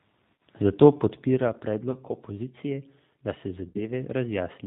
Zato podpira predlog opozicije, da se zadeve razjasni.